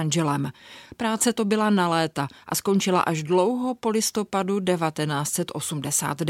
manželem. Práce to byla na léta a skončila až dlouho po listopadu 1989.